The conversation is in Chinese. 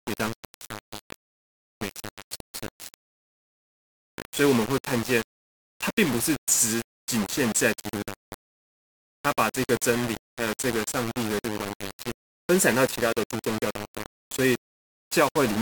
也彰显了上帝的美善跟神圣性。这样，嗯，对，所以我们会看见，它并不是只仅限在基督当中了。他把这个真理，还有这个上帝的这个完全性，分散到其他的诸宗教当中。所以，教会里